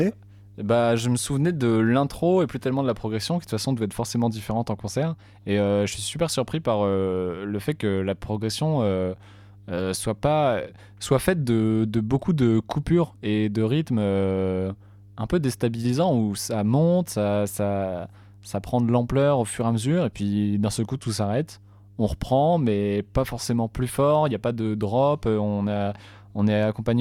bah, je me souvenais de l'intro et plus tellement de la progression qui de toute façon devait être forcément différente en concert. Et euh, je suis super surpris par euh, le fait que la progression euh, soit pas soit faite de, beaucoup de coupures et de rythmes un peu déstabilisants où ça monte, ça, ça, ça prend de l'ampleur au fur et à mesure et puis d'un seul coup tout s'arrête on reprend, mais pas forcément plus fort. Il n'y a pas de drop. Euh, on, a, on est accompagné